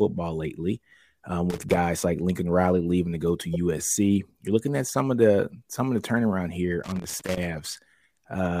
football lately, um, with guys like Lincoln Riley leaving to go to USC, you're looking at some of the some of the turnaround here on the staffs, uh,